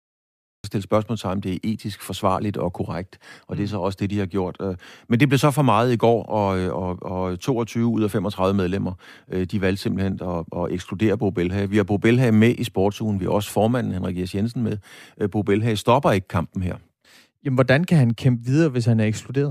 i. stille spørgsmål til, om det er etisk forsvarligt og korrekt, og det er mm. så også det, de har gjort. Øh. Men det blev så for meget i går, og, øh, og, og 22 ud af 35 medlemmer, de valgte simpelthen at, at ekskludere Bo Vi har Bo med i sportsugen, vi har også formanden Henrik Jens Jensen med. Bo stopper ikke kampen her. Jamen, hvordan kan han kæmpe videre, hvis han er ekskluderet?